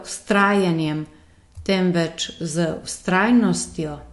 vztrajanjem, temveč z vztrajnostjo!